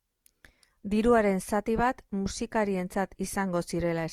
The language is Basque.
Diruaren zati bat musikarientzat izango zirela